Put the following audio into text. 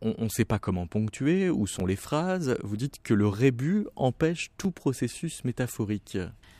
on ne sait pas comment ponctuer, où sont les phrases. Vous dites que le rébut empêche tout processus métaphorique.